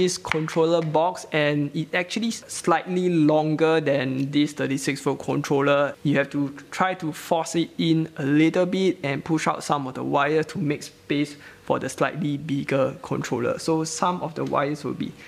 this controller box and it actually slightly longer than this 36 volt controller you have to try to force it in a little bit and push out some of the wires to make space for the slightly bigger controller so some of the wires will be